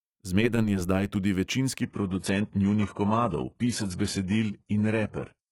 Zmeden je zdaj tudi večinski producent njunih komadov, pisec besedil in reper.